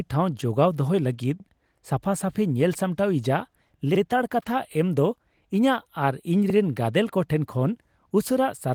ᱴᱷᱟᱶ ᱡᱜᱟᱣᱚ ᱫᱚᱦᱚᱭ ᱞᱟᱹᱜᱤᱫ ᱥᱟᱯᱷᱟᱼᱥᱟᱹᱯᱷᱤ ᱧᱮᱞ ᱥᱟᱢᱴᱟᱣᱤᱡᱟᱜ ᱞᱮᱛᱟᱲ ᱠᱟᱛᱷᱟ ᱮᱢ ᱫᱚ ᱤᱧᱟᱹᱜ ᱟᱨ ᱤᱧ ᱨᱮᱱ ᱜᱟᱫᱮᱞ ᱠᱚᱴᱷᱮᱱ ᱠᱷᱚᱱ ᱩᱥᱟᱹᱨᱟ